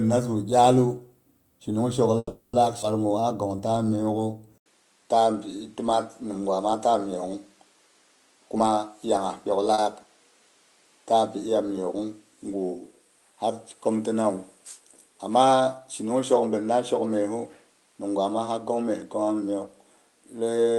binna zu iyallu shinu shok lak shokhat du gu a gong ta miyokhu ta bi ta mesgwa mata mwa kuma yahas pyok lak ta pi iya miyoghn gu har khim tinawu amma shinung shok bin na shok messu nimgwa ma ha gongha mes gongha miyogh lai